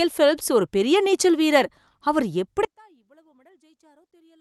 Phelps ஒரு பெரிய நீச்சல் வீரர். அவர் எப்படி